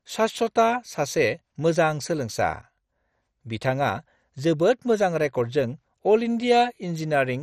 शाश्वता सासे मोजां सोलोंसा! बिथाङा जोबोद मोजां रेंकजों अल इन्डिया इंजीनियरिंग